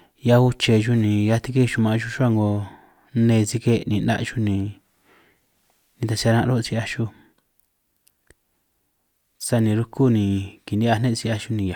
Hiaj uche xuj ni hiaj tikíj xuj maan xuj ruhua 'ngo nne sike', ni 'na' xuj ni nitaj si aran' ruhuo' si 'hiaj xuj, si ni ruku ni kinihiaj ne' si 'hiaj xuj, ni